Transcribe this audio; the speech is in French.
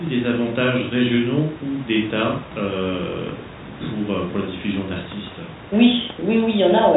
des avantages régionaux ou d'État pour, pour la diffusion d'artistes Oui, oui, oui, il y en a,